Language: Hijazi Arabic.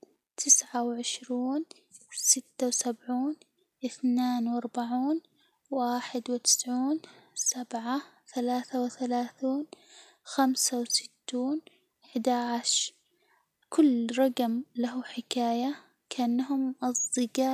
تسعة وعشرون، ستة وسبعون، اثنان وأربعون، واحد وتسعون، سبعة، ثلاثة وثلاثون، خمسةو ستون، أحد عشر، كل رجم له حكاية، كأنهم أصدجاء